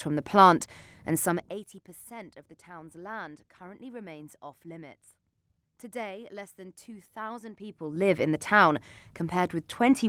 from the plant, and some 80% of the town's land currently remains off limits. Today, less than 2,000 people live in the town, compared with